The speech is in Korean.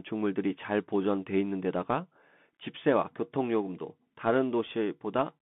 건축물들이 잘보존되어 있는 데다가 집세와 교통요금도 다른 도시보다